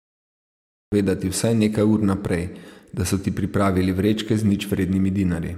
napovedati vsaj nekaj ur vnaprej, da so ti pripravili vrečke z ničvrednimi dinarji.